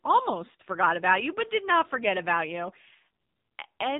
almost forgot about you, but did not forget about you.